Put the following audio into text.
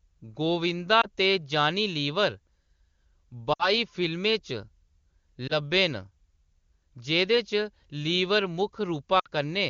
गोविंदा ते जानी लीवर बाई फिल्में च लब्भे न, जेह्‌‌‌दे च लीवर मुक्ख रूपा कन्नै